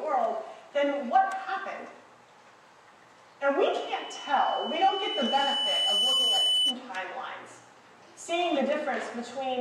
world, then what happened and we can't tell, we don't get the benefit of looking at two timelines, seeing the difference between